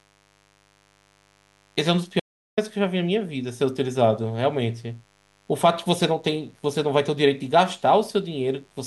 Esse é um dos piores argumentos que eu já vi na minha vida ser utilizado, realmente. O fato de que você não tem, que você não vai ter o direito de gastar o seu dinheiro que